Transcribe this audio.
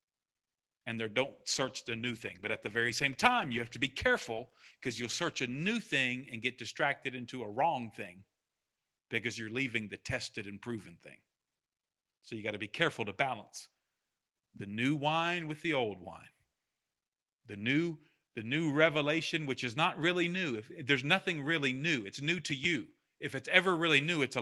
And they don't search the new thing. But at the very same time, you have to be careful because you'll search a new thing and get distracted into a wrong thing because you're leaving the tested and proven thing. So you got to be careful to balance the new wine with the old wine the new the new revelation which is not really new if there's nothing really new it's new to you if it's ever really new it's a